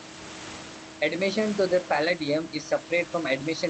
Admission to the Paladium is separate from admission